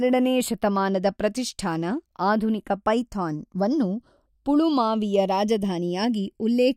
ಎರಡನೇ ಶತಮಾನದ ಪ್ರತಿಷ್ಠಾನ(ಆಧುನಿಕ ಪೈಥಾನ್)ವನ್ನು ಪುಳುಮಾವಿಯ ರಾಜಧಾನಿಯಾಗಿ